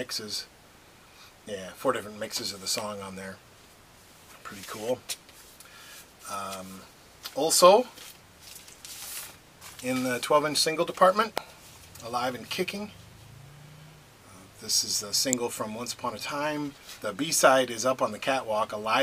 mixes yeah, four different mixes of the song on there. Pretty cool. Um, also, in the 12-inch single department, Alive and Kicking. Uh, this is a single from Once Upon a Time. The B-side is Up on the Catwalk, a live